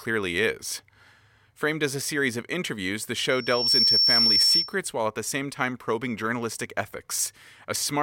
clearly is. Framed as a series of interviews, the show delves into family secrets while at the same time probing journalistic ethics. A smart,